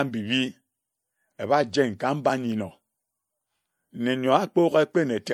obambinghi ebajen ka mba nyinor nneyor akpok ekpini eteke